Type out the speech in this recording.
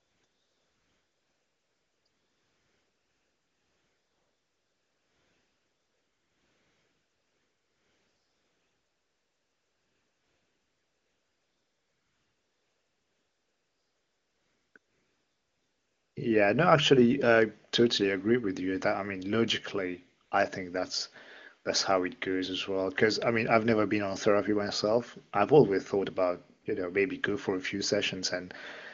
Yeah, no, actually, I totally agree with you that, I mean, logically, I think that's that's how it goes as well. Because I mean, I've never been on therapy myself. I've always thought about, you know, maybe go for a few sessions and